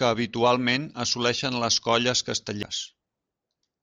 que habitualment assoleixen les colles castelleres.